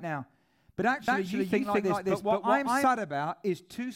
now. But actually, you think like this, but what I am sad about is too